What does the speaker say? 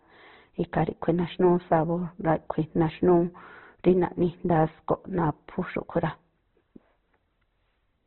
Ikhaa ríꞌkhui̱ rí naxnúú sabór, a̱ꞌkhui̱ naxnúú rí naꞌni ndasko̱ꞌ naphú xúꞌkhui̱ rá.